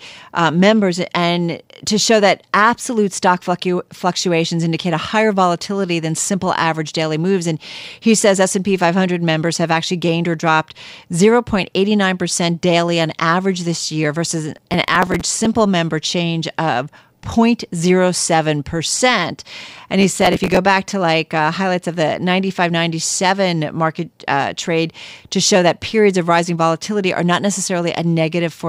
uh, members, and to show that absolute stock fluctu- fluctuations indicate a higher volatility than simple average daily moves. And he says S and P 500 members have actually gained or dropped 0.89 percent daily on average this year versus an average simple member change of 0.07%. And he said if you go back to like uh, highlights of the 95 97 market uh, trade to show that periods of rising volatility are not necessarily a negative for